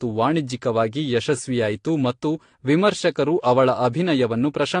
ವಾಣಿಜ್ಯಿಕವಾಗಿ ಯಶಸ್ವಿಯಾಯಿತು ಮತ್ತು ವಿಮರ್ಶಕರು ಅವಳ ಅಭಿನಯವನ್ನು